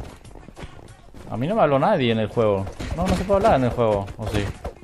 A mí no me habló nadie en el juego. No, no se puede hablar en el juego, ¿o sí?